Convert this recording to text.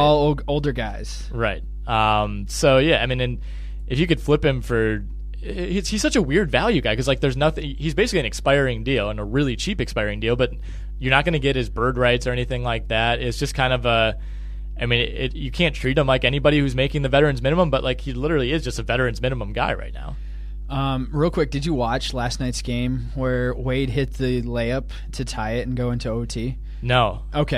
all old, older guys, right? Um, so yeah, I mean, and if you could flip him for. He's, he's such a weird value guy because like there's nothing. He's basically an expiring deal and a really cheap expiring deal, but you're not going to get his bird rights or anything like that. It's just kind of a I mean, it, it, you can't treat him like anybody who's making the veterans minimum, but like he literally is just a veterans minimum guy right now. Um, real quick, did you watch last night's game where Wade hit the layup to tie it and go into OT? No. Okay.